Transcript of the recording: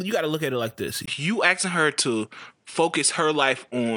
got to look at it like this: you asking her to focus her life on